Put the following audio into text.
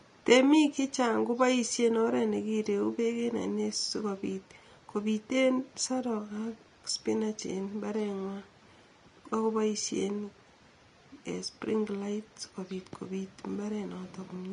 Temik chechang koboishen oret nekireu bek en ainet sikobit kobiten Saraj ak spinach en imbarenwa akoboishen spinklait sikobit kobisen